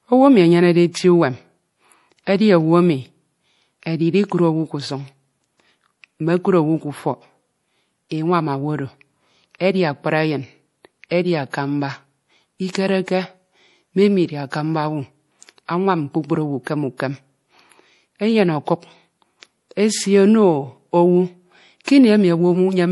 Owu emi enyenede eti uwem, edi owu emi edide ikud owu ke usuñ me okud owu k'ufọ ewam owu oro, edi akpri enyin, edi akamba, ikereke me imo edi akamba owu, anwam kpukpru owu ukem ukem. Enyene ọkuk esi ono owu, kini emi owu enyemde